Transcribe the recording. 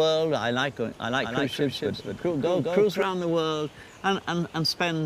world. I like, going, I like cruise ships, but cru go cruise around the world and, and, and spend